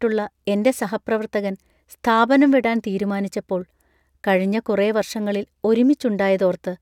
എന്‍റെ സഹപ്രവർത്തകൻ സ്ഥാപനം വിടാൻ തീരുമാനിച്ചപ്പോൾ കഴിഞ്ഞ കുറെ വർഷങ്ങളിൽ ഒരുമിച്ച് ഉണ്ടായത് ഓർത്ത്